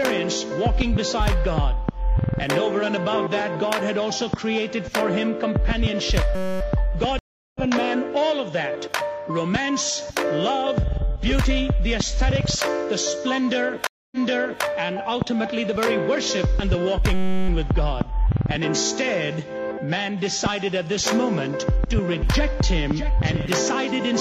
experience walking beside God. And over and above that, God had also created for him companionship. God given man all of that romance, love, beauty, the aesthetics, the splendor, and ultimately the very worship and the walking with God. And instead, man decided at this moment to reject him and decided